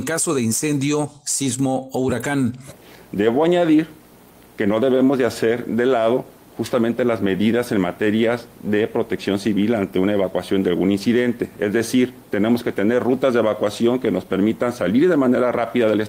caso de incendio, sismo o huracán. Debo añadir que no debemos de hacer de lado justamente las medidas en materias de protección civil ante una evacuación de algún incidente. Es decir, tenemos que tener rutas de evacuación que nos permitan salir de manera rápida del